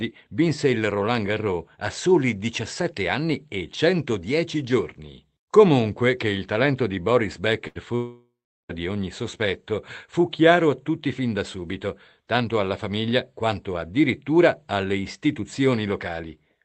vinse il Roland Garros a soli 17 anni e 110 giorni. Comunque che il talento di Boris Becker fosse di ogni sospetto fu chiaro a tutti fin da subito, tanto alla famiglia quanto addirittura alle istituzioni locali.